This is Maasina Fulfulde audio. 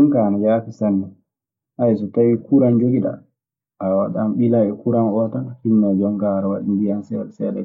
Aun kaa ana yaafi sanne. so tawii kuraŋ njogiɗaa, a ɓilan e kuraŋ oo tan. A hinnanjonkaa aɗa waɗa ndiyan seeɗa seeɗa e